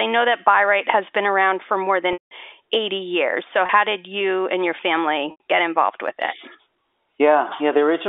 I know that Bi-Rite has been around for more than 80 years. So, how did you and your family get involved with it? Yeah, yeah. The original